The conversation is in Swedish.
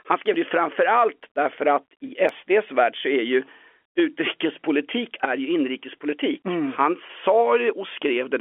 Han skrev det framför allt därför att i SDs värld så är ju utrikespolitik är ju inrikespolitik. Mm. Han sa det och skrev det